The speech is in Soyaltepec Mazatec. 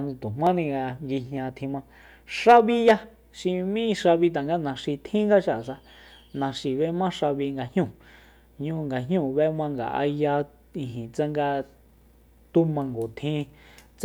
nga tujmáni nga nguijña tjimá xabiya xi m'í xabi tanga naxi tjinga xi'asa naxi b'ema xabi nga jñúu nga jñu b'emá nga'aya ijin tsanga tu mango tjin